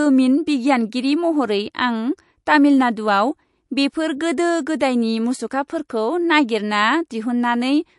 गोदोमिन बिगियानगिरि महरै, आं तामिलनाडुआव बेफोर गोदो गोदायनि मुसुखाफोरखौ नागिरना दिहुननानै